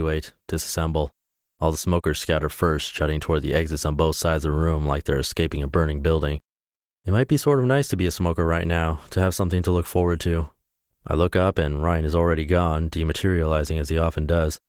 disassemble. All the smokers scatter first, shutting toward the exits on both sides of the room like they're escaping a burning building. It might be sort of nice to be a smoker right now, to have something to look forward to. I look up and Ryan is already gone, dematerializing as he often does.